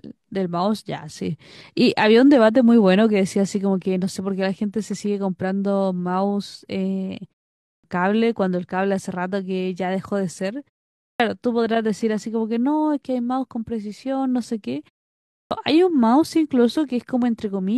del mouse, ya, sí. Y había un debate muy bueno que decía así como que no sé por qué la gente se sigue comprando mouse eh, cable cuando el cable hace rato que ya dejó de ser. claro, tú podrás decir así como que no, es que hay mouse con precisión, no sé qué. hay un mouse incluso que es como entre